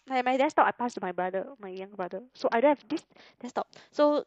my my desktop I pass to my brother my younger brother so I don't this desktop so